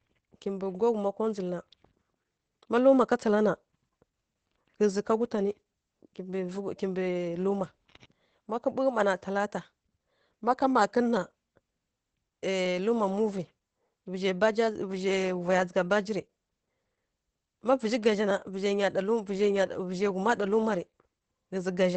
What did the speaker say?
kimɓǝ gua wu ma kongǝl na ma luma ka tsala na ghǝzǝ ka wutǝn kimɓǝ vǝ kimɓǝ luma ma ka bukǝ mma na talata ma ka makǝn ma na ai luma muvuyǝ vǝzhǝ baji vǝzhǝ vuya jigha bagǝrǝ ma vǝzhǝ gaza na vǝzhǝ ɗa vǝzhǝ wu ma ɗa luma rǝ hyǝzǝ gaza